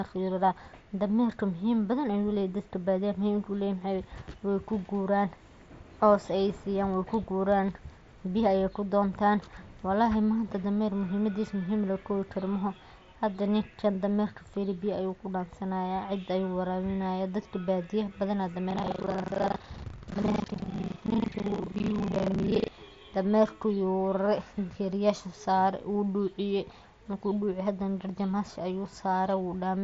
damerka muhimada badhan ayu leyahay dadka badiyaha muhimada uu uleyahay maxa waye way kuguran cos ayay siyan way kuguran biyaha ,ayay kudontan walahi manta damer muhimadisa muhimad lamasokobi karo maahan hada ninkan firi damerka biyo ayu kudansanaya cida ayu warabinaya cida badiyaha badhana biya ayay kudansadhan damerka, ninka biyaha ayu damiyey damerka ayu rarey geryasha ayu sare wuu duciye marku duciye hadanah garjimahas ayu sarey wudaminaya